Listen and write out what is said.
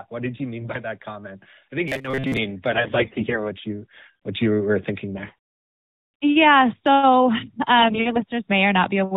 What did you mean by that comment? I think I know what you mean, but I'd like to hear what you what you were thinking there. Yeah, so um, your listeners may or not be aware